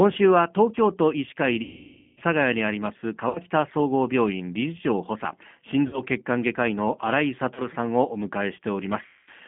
今週は東京都医師会理佐ヶ谷にあります川北総合病院理事長補佐心血管外科医の新井悟さんをお迎えしております、